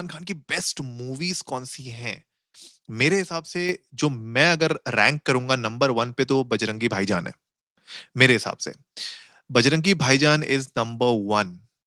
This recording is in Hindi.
खान की बेस्ट मूवीज़ कौन सी हैं मेरे हिसाब से जो मैं अगर रैंक करूंगा नंबर वन पे तो बजरंगी भाईजान है मेरे हिसाब से Bajrangi Bhaijaan is number one